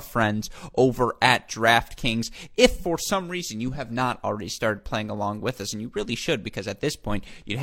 friends over at DraftKings. If for some reason you have not already started playing along with us, and you really should because at this point you'd